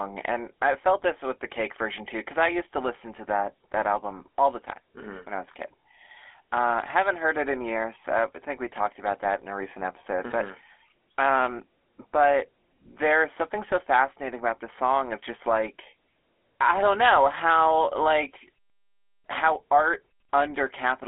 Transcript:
and I felt this with the cake version too, because I used to listen to that that album all the time mm-hmm. when I was a kid. Uh, haven't heard it in years. Uh, I think we talked about that in a recent episode, mm-hmm. but, um, but there's something so fascinating about the song of just like, I don't know how, like, how art under capitalism